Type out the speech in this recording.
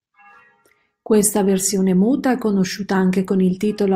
Questa versione muta è conosciuta anche con il titolo